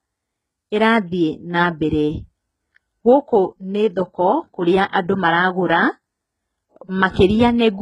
ĩrathiĩ na mbere. Gũkũ nĩ thoko kũrĩa andũ maragũra, makĩria nĩ